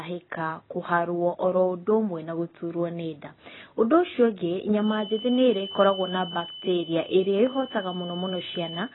gũtahĩka, kũharwo oro ũndũ ũmwe na gũturwo nĩ nda, ũndũ ũcio ũngĩ nyama njĩthĩ nĩĩkoragwo na bacteria ĩrĩa ĩhotaga mũno mũno ciana,